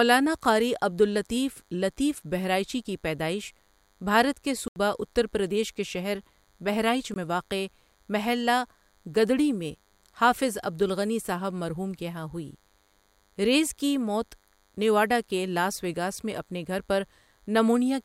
مولانا قاری عبد اللطیف لطیفؔ بہرائچی کی پیدائش بھارت کے صوبہ اتر پردیش کے شہر بہرائچ میں واقع محلہ گدڑی میں حافظ عبد الغنی ؒصاحب مرحوم کے یہاں ہوئی ریٖز کی موت نیواڈا کے لاس ویگاس میں اپنے گھر پر نمونیا